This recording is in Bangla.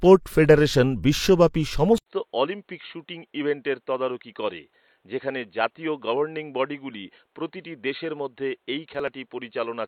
স্পোর্ট ফেডারেশন বিশ্বব্যাপী সমস্ত অলিম্পিক শ্যুটিং ইভেন্টের তদারকি করে, যেখানে জাতীয় গভর্নিং বডিগুলি প্রতিটি দেশের মধ্যে এই খেলাটি পরিচালনা